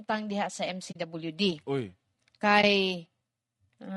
kahimtang diha sa MCWD. Uy. Kay